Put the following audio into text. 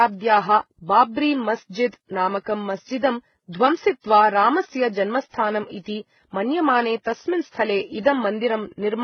शताब्द्याः बाब्री मस्जिद् नामकं मस्जिदं ध्वंसित्वा रामस्य जन्मस्थानम् इति मन्यमाने तस्मिन् स्थले इदं मन्दिरं